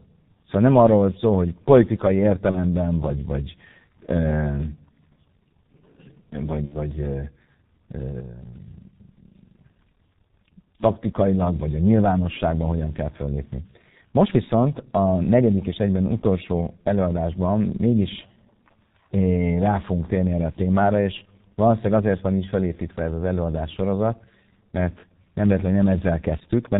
Szóval nem arról volt szó, hogy politikai értelemben, vagy, vagy eh, vagy, vagy ö, ö, taktikailag, vagy a nyilvánosságban hogyan kell föllépni. Most viszont a negyedik és egyben utolsó előadásban mégis é, rá fogunk térni erre a témára, és valószínűleg azért van így felépítve ez az előadás sorozat, mert nem hogy nem ezzel kezdtük, mert